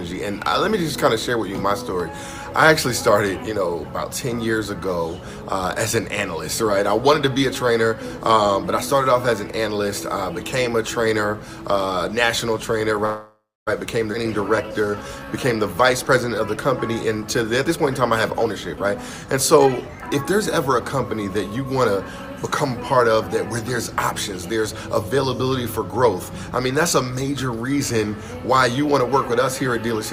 Synergy? And uh, let me just kind of share with you my story. I actually started, you know, about 10 years ago uh, as an analyst, right? I wanted to be a trainer, um, but I started off as an analyst, I became a trainer, uh, national trainer, right? Became the training director, became the vice president of the company, and to the, at this point in time, I have ownership, right? And so if there's ever a company that you want to become part of that where there's options, there's availability for growth. I mean, that's a major reason why you want to work with us here at Dealer